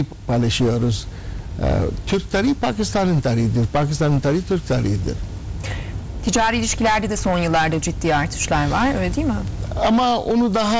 paylaşıyoruz. Ee, Türk tarihi Pakistan'ın tarihidir, Pakistan'ın tarihi Türk tarihidir. Ticari ilişkilerde de son yıllarda ciddi artışlar var, öyle değil mi? Ama onu daha